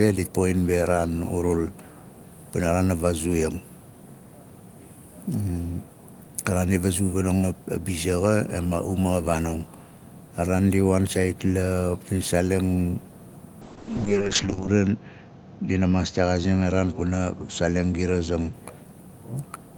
ze dit poxin be a naan urul pana raan a vaazui yang a raan di vazu vanang a- a biz xa em a uma xa vaanong. Araan ndi waan saait la- di saaleng giras la uran dina maas texaazing a raan kana saaleng girazing.